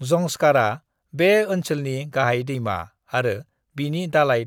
ज़ंस्कारा बे ओनसोलनि गाहाय दैमा आरो बिनि दालाय